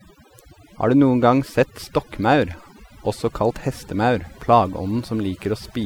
Har du noen gang sett stokkmaur , også kalt hestemaur, plageånden som liker å spise